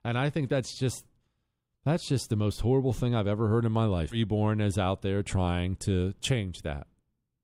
And I think that's just that's just the most horrible thing I've ever heard in my life, preborn is out there trying to change that.